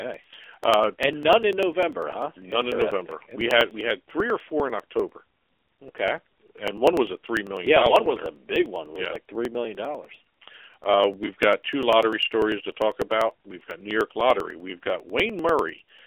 Okay. Uh, and none in November, huh? None in November. We had we had 3 or 4 in October. Okay. And one was a 3 million Yeah, one winner. was a big one. It was yeah. like 3 million dollars. Uh, we've got two lottery stories to talk about. We've got New York Lottery. We've got Wayne Murray